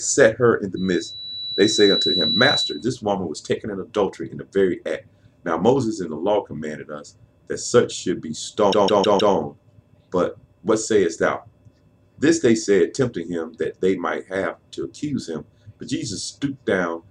set her in the midst, they say unto him, Master, this woman was taken in adultery in the very act. Now Moses in the law commanded us that such should be stoned. But what sayest thou? This they said, tempting him that they might have to accuse him. But Jesus stooped down